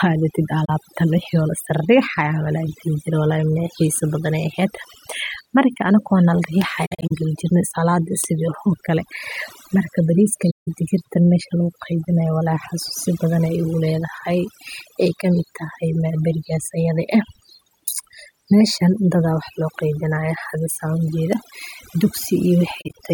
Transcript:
iyo